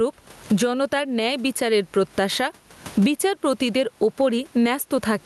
জনতার ন্যায়বিচারের প্রত্যাশা বিচারপতিদের উপরই ন্যস্ত থাকে